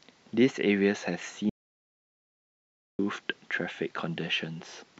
these areas has since improved traffic conditions